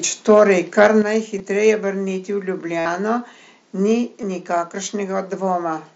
torej kar najhitreje vrniti v Ljubljano, ni nikakršnega dvoma.